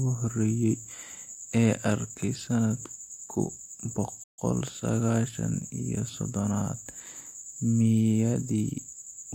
ugu horreeyay ee arkay sanadku boqol sagashan iyo sodonaad meeyadii